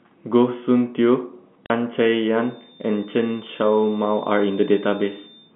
Goh Soon Tioe Tan Chay Yan and Chen Show Mao Are in The Database